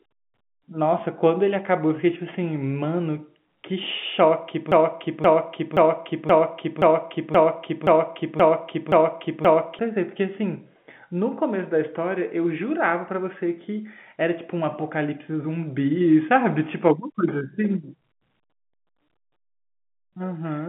nossa, quando ele acabou, eu fiquei tipo assim, mano, que choque. Porque acontecer? Porque assim, no começo da história, eu jurava pra você que era tipo um apocalipse zumbi, sabe? Tipo, alguma coisa assim. Aham.